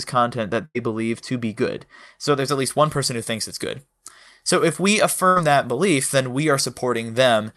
content that they believe to be good. So there's at least one person who thinks it's good. So if we affirm that belief, then we are supporting them